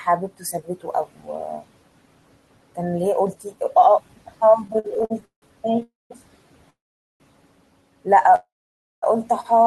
حبيبته سابته او كان اللي هي قلتي اه آه، قلت حاضر قلت ماشي لا قلت